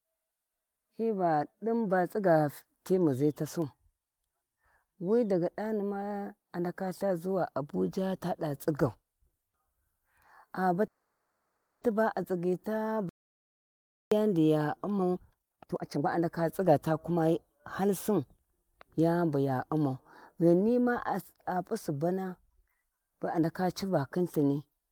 hiva din sinni ba tsigga di muzitasu wi daga ɗanima ana ka sha zuwa Abuja ta da tsaiggau, a bati ba'a tsigyi yaudi ya ummau to congwan a ndaka tsigga ta kuma halsin, yani bu ya umau ghanima a p`u subana yaudin a ndaka cuva khin lhini